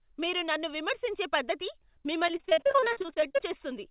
మీరు నన్ను విమర్శించే పద్ధతి మిమ్మల్ని శత్రువులా చూసేట్టు చేస్తుంది.